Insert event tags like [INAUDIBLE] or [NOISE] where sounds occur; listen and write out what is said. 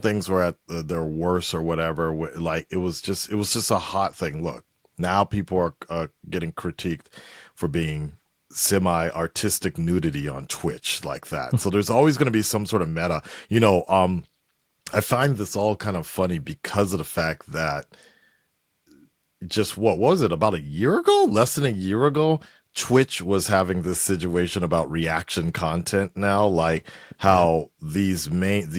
things were at their worst or whatever, like it was just it was just a hot thing. Look, now people are uh, getting critiqued for being semi artistic nudity on Twitch like that. [LAUGHS] so there's always going to be some sort of meta. You know, um, I find this all kind of funny because of the fact that just what, what was it about a year ago, less than a year ago, Twitch was having this situation about reaction content now, like how these main